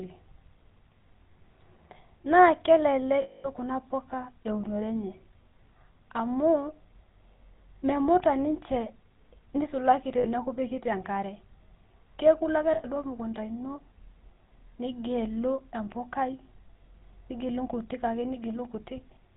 na kelek kunapuka eumoto enye amu memuta ninchebnisulita teneaku ipikita enkare keaku ilobake enaduo mukunda ino nigelu empukai nigelu nkutik ake